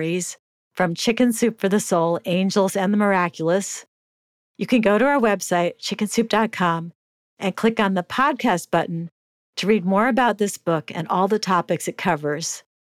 stories from Chicken Soup for the Soul, Angels and the Miraculous. You can go to our website, chickensoup.com, and click on the podcast button to read more about this book and all the topics it covers.